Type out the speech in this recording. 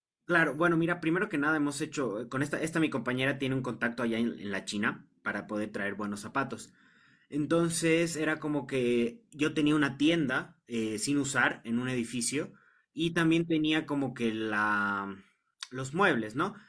Claro, bueno, mira, primero que nada hemos hecho, eh, con esta, esta mi compañera tiene un contacto allá en, en la China para poder traer buenos zapatos. Entonces era como que yo tenía una tienda eh, sin usar en un edificio y también tenía como que la, los muebles, ¿no?